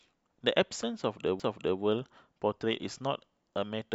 the absence of the word portrayed is not a matter